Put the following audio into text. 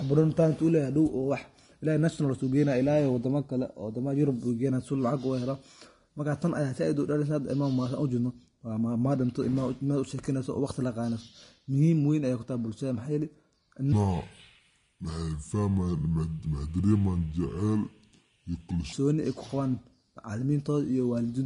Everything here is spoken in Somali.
balooni talent u leyahay ila national u geyanaya ila wadama kale ila wadamaha Europe u geeynayo si u lacag ugu heelo marka tan aya zaid marka ilmaha san ujedno ilmaha iyo madam toda ilmaha useekeyneyso waqti laqadan neyso muhim weyn utahay bulshada maxa yelaay ilmaha maxay fahmayan maxay daremayan jecyl iyo kalsoni ay kuqaban macalimintoda iyo walidintoda